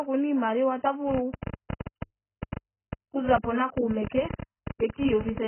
okuna iimaliwa ota vulu oku zapo nakuume ke yaka iyuvithe